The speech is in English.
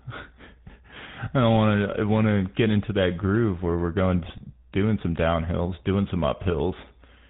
I don't want to I want to get into that groove where we're going doing some downhills, doing some uphills,